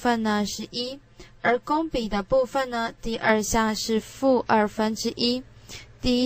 分呢是一，而公比的部分呢，第二项是负二分之一，第一